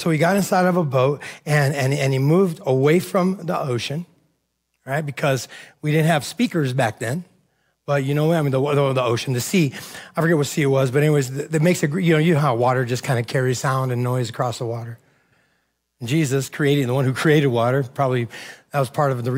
so he got inside of a boat and, and, and he moved away from the ocean, right? Because we didn't have speakers back then. But you know, I mean, the, the, the ocean, the sea, I forget what sea it was, but anyways, that makes a, you know, you know how water just kind of carries sound and noise across the water. Jesus creating, the one who created water, probably that was part of the